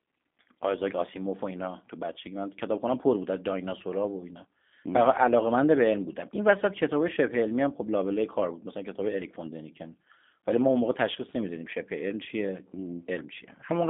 آیزاک آسیموف و اینا تو بچگی من کتاب خونم پر بود از دایناسورا و اینا علاقه منده به این بودم این وسط کتاب شبه علمی هم خب لابلای کار بود مثلا کتاب اریک فوندنیکن ولی ما اون موقع تشخیص نمیدادیم شبه علم چیه علم چیه همونقدر